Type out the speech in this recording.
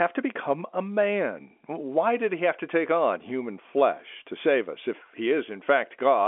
have to become a man? Why did he have to take on human flesh to save us? If he is, in fact, God